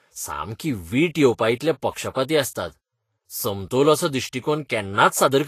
सामकी वीट येवपाइतले पक्षपाती आसतात. समतोल असो दिश्टीकोण केन्नाच सादर